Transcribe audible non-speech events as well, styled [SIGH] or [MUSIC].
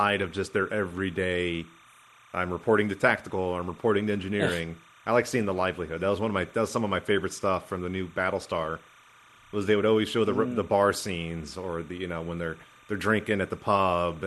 of just their everyday I'm reporting to tactical I'm reporting to engineering. [LAUGHS] I like seeing the livelihood. That was one of my that was some of my favorite stuff from the new Battlestar. Was they would always show the mm. the bar scenes or the you know when they're they're drinking at the pub